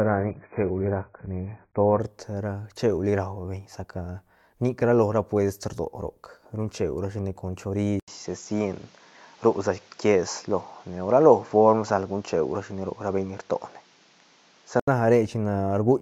sara nic cheuli rac ne tort cheuli raubeñ sa ca nic ra lo ra puest rdoo roc ruñcheu rashine con choris cecin ru sa quies lo ne ra lo form sal guñcheu beñne ni rtone sa na re china rguitk